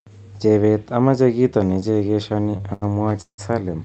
Chebet amache kito nichekeshoni amwoch Salim